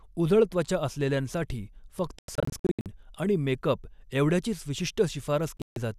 उजळ त्वचा असलेल्यांसाठी, फक्त सनस्क्रीन आणि मेकअप एवढ्याचीच विशिष्ट शिफारस केली जाते.